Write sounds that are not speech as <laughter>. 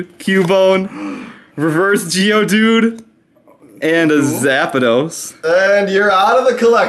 Cubone, <gasps> Reverse Geodude, and a Zapdos. And you're out of the collection